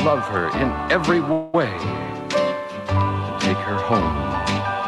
love her in every way, and take her home